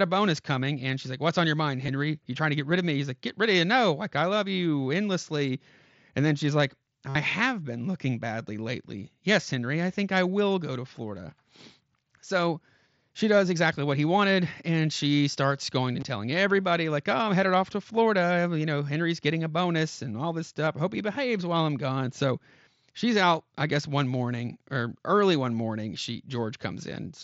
a bonus coming." And she's like, "What's on your mind, Henry? You trying to get rid of me?" He's like, "Get rid of you? No, like I love you endlessly." And then she's like, "I have been looking badly lately. Yes, Henry, I think I will go to Florida." So she does exactly what he wanted, and she starts going and telling everybody, like, "Oh, I'm headed off to Florida. You know, Henry's getting a bonus and all this stuff. I hope he behaves while I'm gone." So she's out, I guess, one morning or early one morning. She George comes in.